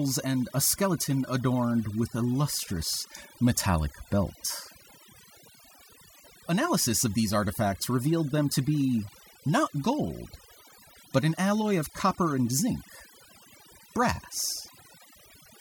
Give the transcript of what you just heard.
and a skeleton adorned with a lustrous metallic belt. Analysis of these artifacts revealed them to be not gold, but an alloy of copper and zinc, brass.